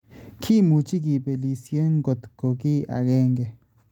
Kimuchi kibelisyen nkot ko ki akenke